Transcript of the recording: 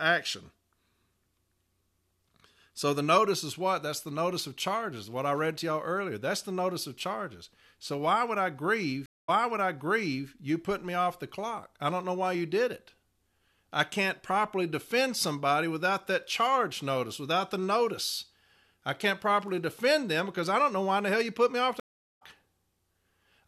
action. So the notice is what? That's the notice of charges, what I read to y'all earlier. That's the notice of charges. So why would I grieve you putting me off the clock? I don't know why you did it. I can't properly defend somebody without that charge notice, without the notice. I can't properly defend them because I don't know why in the hell you put me off the